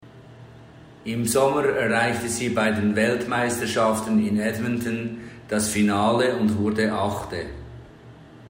Im Sommer erreichte sie bei den Weltmeisterschaften in Edmonton das Finale und wurde Achte.